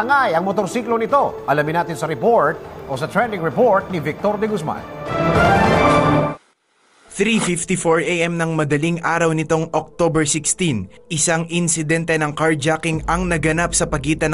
natangay ang motorsiklo nito, alamin natin sa report o sa trending report ni Victor de Guzman. 3.54 am ng madaling araw nitong October 16, isang insidente ng carjacking ang naganap sa pagitan